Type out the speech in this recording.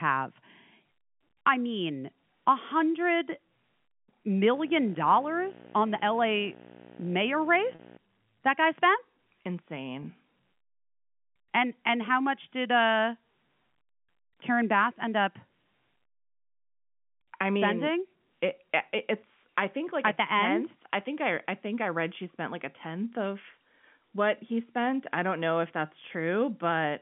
have. I mean, a hundred million dollars on the LA mayor race that guy spent? Insane. And and how much did uh Karen Bass end up I mean, spending. It, it, it's I think like at the tenth, end. I think I I think I read she spent like a tenth of what he spent. I don't know if that's true, but